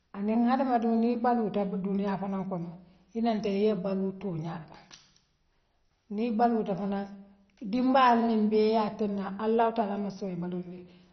aniŋ hadama diŋoo niŋ i baluuta ibe duniyaa fanaŋ kono iŋonta yee baluu tooňaata niŋ i balluta fanaŋ dimbayaal ňiŋ bee yaa tirnaa allah ta'alaa massoo yeel baluundi